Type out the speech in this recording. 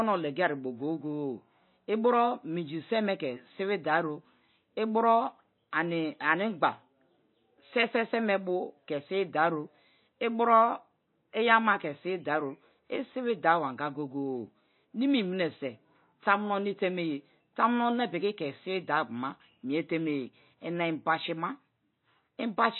no̱ legi ari bo̱ goye-goye, iburo i̱ minjisemeke sibi dario, iburo anigba sesese me̱ bo ke̱ sibidario, iburo iyama ke̱ sibidario, isibidaio anga goye̱-goye̱ nimi minese tamu no mie itemeye tamuno me̱ piki ke̱ isibida-apuma mi̱e̱ temeye ina inbashima inbashi